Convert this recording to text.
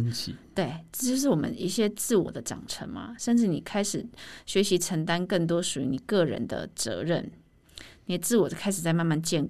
期。对，这就是我们一些自我的长成嘛，甚至你开始学习承担更多属于你个人的责任，你的自我开始在慢慢建